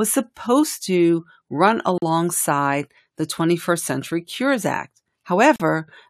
was supposed to run alongside the 21st Century Cures Act. However,